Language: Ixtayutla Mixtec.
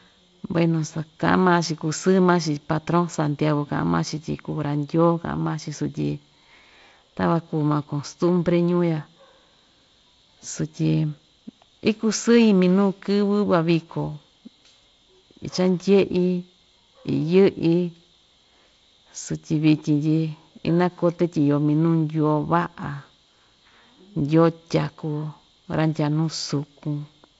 bueno so ka'an maa‑chi kusɨɨ maa‑chi patron santiago ka'an maa‑chi tyi kuu‑ra ndyoo ka'an maa‑chi sutyi takuan kuu maa kostumbre ñuu ya sutyi ikusɨí minuu kɨvɨ van viko ichandye'i iyɨ'i sutyi vityin tyi inako‑te tyi iyo minuu ndyoo va'a ndyoo tyaku ra‑ndyaa nu sukun.